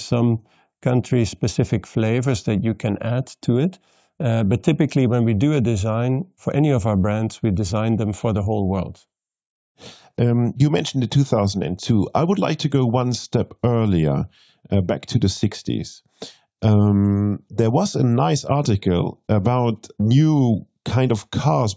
some country specific flavors that you can add to it. Uh, but typically, when we do a design for any of our brands, we design them for the whole world. Um, you mentioned the 2002. I would like to go one step earlier, uh, back to the 60s. Um, there was a nice article about new kind of cars